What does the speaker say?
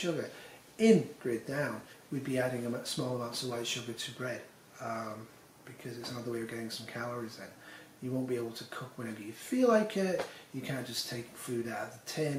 sugar in Grid Down we'd be adding small amounts of white sugar to bread um, because it's another way of getting some calories in. You won't be able to cook whenever you feel like it. You can't just take food out of the tin,